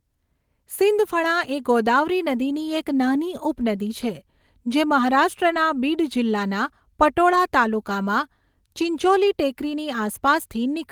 સિંદફણા એ ગોદાવરી નદીની એક નાની ઉપનદી છે જે મહારાષ્ટ્રના બીડ જિલ્લાના પટોડા તાલુકામાં ચિંચોલી ટેકરીની આસપાસથી નીકળે